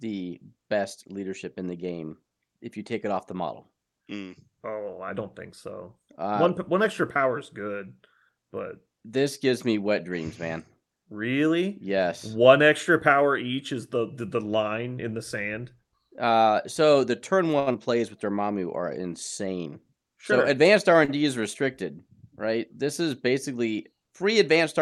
the best leadership in the game if you take it off the model. Mm. Oh, I don't think so. Uh, one one extra power is good, but this gives me wet dreams, man. Really? Yes. One extra power each is the the, the line in the sand. Uh, so the turn one plays with Dormammu are insane. Sure. So advanced R and D is restricted, right? This is basically free advanced